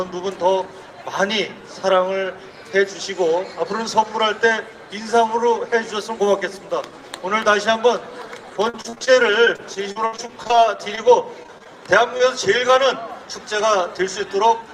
부분 더 많이 사랑을 해주시고 앞으로는 선물할 때 인삼으로 해주셨으면 고맙겠습니다. 오늘 다시 한번 본 축제를 진심으로 축하드리고 대한민국에서 제일 가는 축제가 될 수 있도록